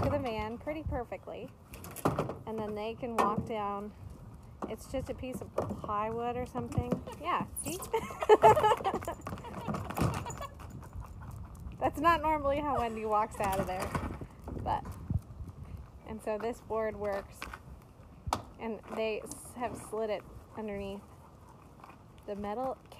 of the van pretty perfectly. And then they can walk down. It's just a piece of plywood or something. Yeah, see? That's not normally how Wendy walks out of there. But, and so this board works. And they have slid it underneath the metal